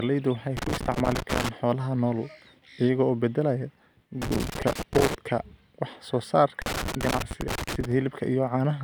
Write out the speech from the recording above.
Beeralaydu waxay ku isticmaali karaan xoolaha nool iyagoo u beddelaya quudka wax soo saarka ganacsiga sida hilibka iyo caanaha.